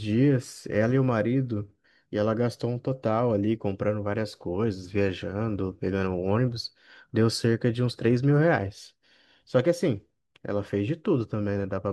dias, ela e o marido, e ela gastou um total ali, comprando várias coisas, viajando, pegando um ônibus, deu cerca de uns três mil reais. Só que assim, ela fez de tudo também, né? Dá pra